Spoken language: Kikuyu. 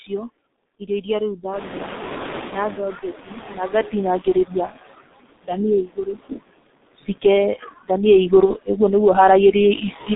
icio, irio iria rĩu ndaruga, na codget na ngatinangĩrĩria dania igũrũ, dania igũrũ. Ũguo nĩguo haragĩria ici